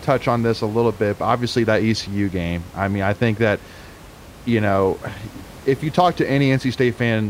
touch on this a little bit, but obviously, that ECU game, I mean, I think that, you know, if you talk to any NC State fan